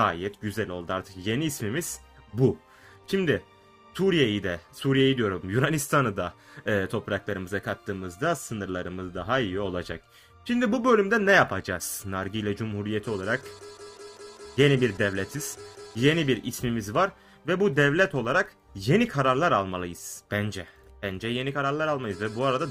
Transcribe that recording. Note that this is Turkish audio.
gayet güzel oldu artık yeni ismimiz bu. Şimdi Suriye'yi de, Suriye'yi diyorum Yunanistan'ı da e, topraklarımıza kattığımızda sınırlarımız daha iyi olacak. Şimdi bu bölümde ne yapacağız? Nargile Cumhuriyeti olarak yeni bir devletiz. Yeni bir ismimiz var ve bu devlet olarak yeni kararlar almalıyız bence. Bence yeni kararlar almalıyız ve bu arada